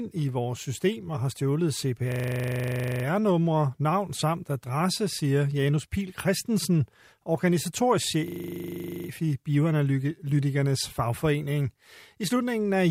i vores system og har stjålet CPR-numre, navn samt adresse, siger Janus Pil Christensen, organisatorisk chef i Bioanalytikernes fagforening. I slutningen af